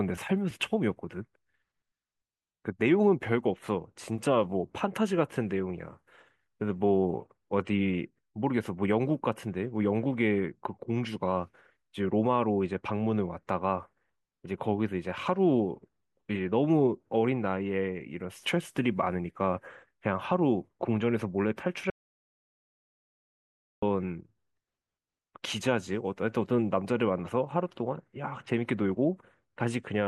건데 살면서 처음이었거든. 그 내용은 별거 없어. 진짜 뭐 판타지 같은 내용이야. 근데 뭐 어디 모르겠어. 뭐 영국 같은데. 뭐 영국의 그 공주가 이제 로마로 이제 방문을 왔다가 이제 거기서 이제 하루 이제 너무 어린 나이에 이런 스트레스들이 많으니까 그냥 하루 궁전에서 몰래 탈출해가지고 어떤 기자지 어떤 하여튼 어떤 남자를 만나서 하루 동안 야 재밌게 놀고 다시 그냥